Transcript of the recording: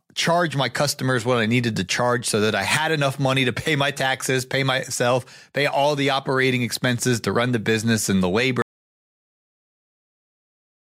charge my customers what I needed to charge so that I had enough money to pay my taxes, pay myself, pay all the operating expenses to run the business and the labor afterwards.